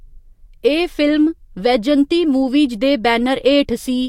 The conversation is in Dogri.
एह्‌‌ फिल्म वैजयंती मूवीज दे बैनर हेठ सी .